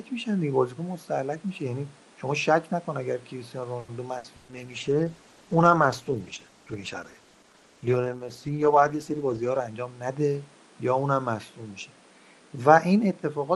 میشن دیگه بازیکن مستحلک میشه یعنی شما شک نکن اگر کریستیانو رونالدو مصدوم نمیشه اونم مصدوم میشه تو این شرایط لیونل مسی یا باید یه سری بازی ها رو انجام نده یا اونم مصدوم میشه و این اتفاقات